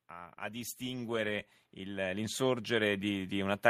a, a distinguere il, l'insorgere di, di, un attacco